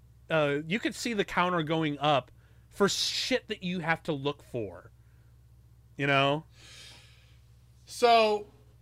uh, you could see the counter going up for shit that you have to look for. You know. So